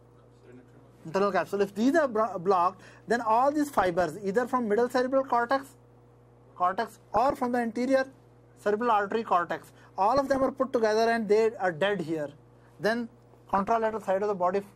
internal capsule. If these are blocked, then all these fibers, either from middle cerebral cortex, cortex, or from the anterior cerebral artery cortex, all of them are put together and they are dead here. Then contralateral side of the body,